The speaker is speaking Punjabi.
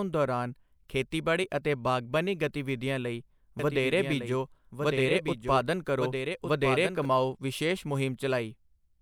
ਦੌਰਾਨ ਖੇਤੀਬਾੜੀ ਅਤੇ ਬਾਗ਼ਬਾਨੀ ਗਤੀਵਿਧੀਆਂ ਲਈ ਵਧੇਰੇ ਬੀਜੋ, ਵਧੇਰੇ ਉਤਪਾਦਨ ਕਰੋ, ਵਧੇਰੇ ਕਮਾਓ ਵਿਸ਼ੇਸ਼ ਮੁਹਿੰਮ ਚਲਾਈ।